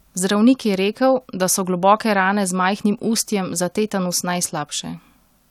Zdravnik je rekel, da so globoke rane z majhnim ustjem za tetanus najslabše.